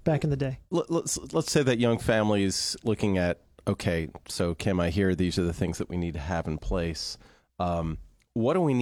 back in the day. Let's let's say that young family is looking at okay. So Kim, I hear these are the things that we need to have in place. Um, what do we